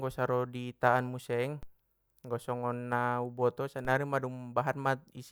anggo saro ni ita an muse, anggo songon na uboto sannari mandung bahat ma isi